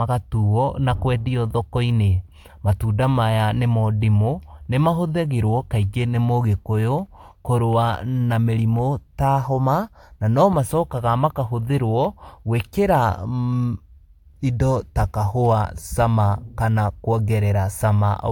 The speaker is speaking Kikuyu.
magatuo na kwendio thokoinĩ. Matunda maya nĩmo ndimũ, nĩmahũthagĩrwo kaingĩ nĩ mũgĩkũyũ, kũrũa na mĩrimũ ta homa, na nomacokaga makahũthĩrwo gwĩkĩra indo ta kahũa cama kanakuongerera cama